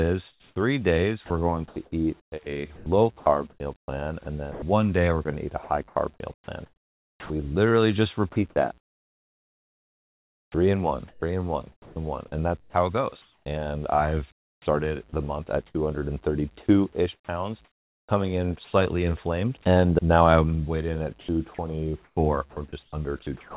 is three days we're going to eat a low carb meal plan, and then one day we're going to eat a high carb meal plan. And we literally just repeat that three and one, three and one, three and one. And that's how it goes. And I've started the month at 232 ish pounds, coming in slightly inflamed. And now I'm weighed in at 224 or just under 224,